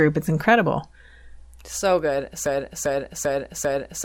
group it's incredible so good. So